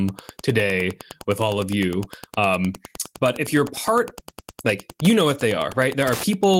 today with all of you. Um, but if you're part like you know what they are, right? There are people